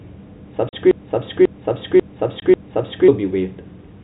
subscription be waived